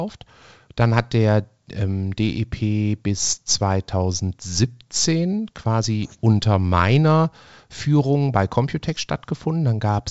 Dann hat der ähm, DEP bis 2017 quasi unter meiner Führung bei Computec stattgefunden. Dann gab